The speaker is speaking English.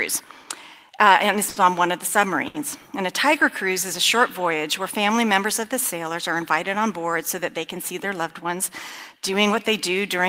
Cruise. Uh, and it's on one of the submarines. And a Tiger Cruise is a short voyage where family members of the sailors are invited on board so that they can see their loved ones doing what they do during